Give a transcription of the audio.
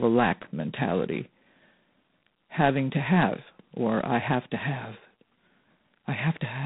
a lack mentality. Having to have, or I have to have. I have to have